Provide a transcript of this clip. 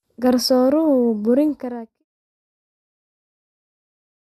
Garsooruhu wuu burin karaa kiis kasta oo maxkamadeed.